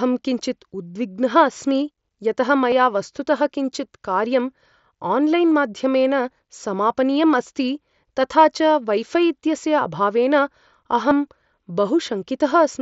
अहं किञ्चित् उद्विग्नः अस्मि यतः मया वस्तुतः किञ्चित् कार्यम् आन्लैन्माध्यमेन समापनीयं अस्ति, तथा च वै फ़ै इत्यस्य अभावेन अहं बहु शङ्कितः अस्मि।